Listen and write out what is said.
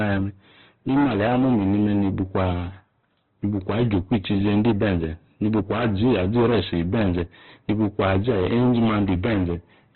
me̱. Imme ali amo̱ma eni me̱ nibi